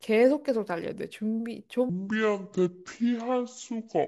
계속 계속 달려야 돼. 좀비, 좀비한테 피할 수가